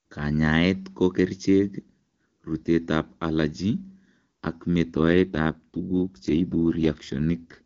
Kanyaeet ko kericheek, ruteet ab allergy, ak metoet ab tuguk cheibu reactionik